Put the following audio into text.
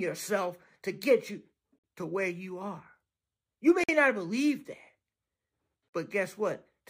yourself to get you to where you are. You may not believe that, but guess what?